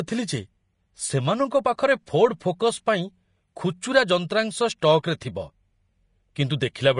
ନଥିଲି ଯେ ସେମାନଙ୍କ ପାଖରେ ଫୋର୍ଡ ଫୋକସ୍ ପାଇଁ ଖୁଚୁରା ଯନ୍ତ୍ରାଂଶ ଷ୍ଟକ୍‌ରେ ଥିବ, କିନ୍ତୁ ଦେଖିଲା